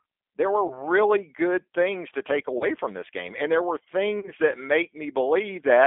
there were really good things to take away from this game. And there were things that make me believe that,